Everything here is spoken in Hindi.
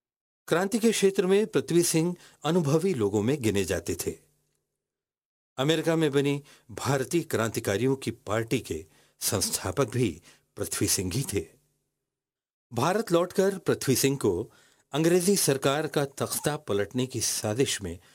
क्रांति के क्षेत्र में पृथ्वी सिंह अनुभवी लोगों में गिने जाते थे अमेरिका में बनी भारतीय क्रांतिकारियों की पार्टी के संस्थापक भी पृथ्वी सिंह ही थे भारत लौटकर पृथ्वी सिंह को अंग्रेजी सरकार का तख्ता पलटने की साजिश में